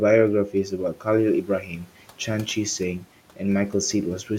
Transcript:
biographies about Khalil Ibrahim Chan Chee Seng and Michael Seet was